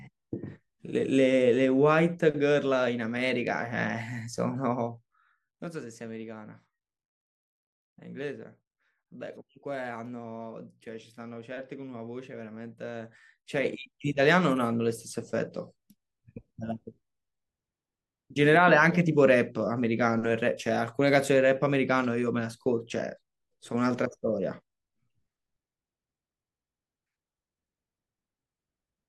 le- le- le white girl in America, eh, sono... Non so se sia americana, è inglese. Vabbè, comunque hanno... Cioè, ci stanno certi con una voce veramente... Cioè, in italiano non hanno lo stesso effetto. In generale, anche tipo rap americano, il rap- cioè, alcune canzoni del rap americano io me le ascolto, cioè, sono un'altra storia.